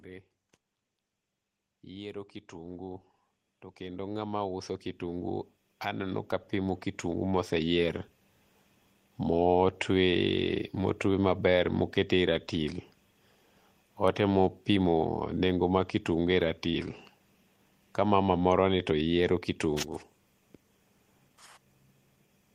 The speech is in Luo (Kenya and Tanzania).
yiero kitungu to kendo ng'ama uso kitungu aneno kapimo kitungu mose yier motwe maber moket e ratil otemo pimo nengo mar kitungu e ratil ka mama moroni to yiero kitungu